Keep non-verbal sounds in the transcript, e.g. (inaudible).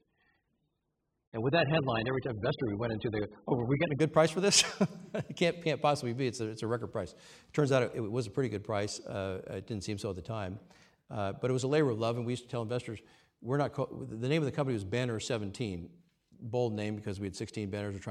And with that headline, every investor we went into, they go, "Oh, are we getting a good price for this? (laughs) it can't can't possibly be. It's a, it's a record price." It turns out it, it, was a pretty good price. Uh, it didn't seem so at the time, uh, but it was a labor of love, and we used to tell investors, "We're not." Co- the name of the company was Banner 17 bold name because we had 16 banners, we're trying